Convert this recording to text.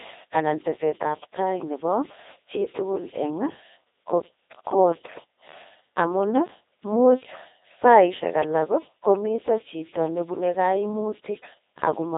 ana test ap tai nepo chitugul eng kot amun much saishek alak komito chito nepune kaimutik